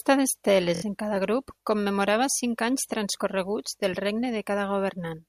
d'esteles en cada grup commemorava cinc anys transcorreguts del regne de cada governant.